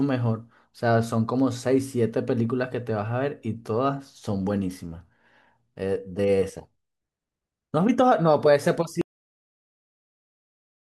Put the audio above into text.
mejor. O sea, son como 6 7 películas que te vas a ver y todas son buenísimas. eh, de esas. ¿No has visto? Ha- No, puede ser posible